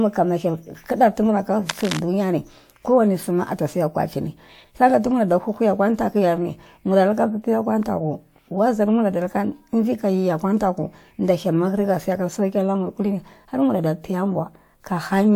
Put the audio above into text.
kama hyel kiɗər timuri aka sir dunyani kowani sim ata siya kwacini saka tumura huhue akwa ntaku yerni muda lika pipiyar nkwan ntaku wazamur dar lika njye ka yeh akwa ntaku da hyel siyaka sauki alanur kulini har murada pii ambua ka hanyi